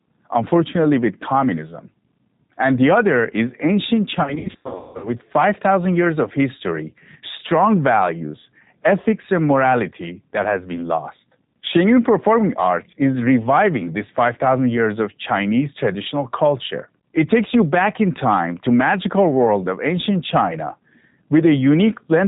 unfortunately with communism, and the other is ancient Chinese culture with 5,000 years of history, strong values, ethics, and morality that has been lost. Shen Yun Performing Arts is reviving this 5,000 years of Chinese traditional culture it takes you back in time to magical world of ancient China with a unique blend